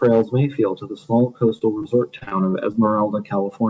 trails Mayfield to the small coastal resort town of Esmeralda, California.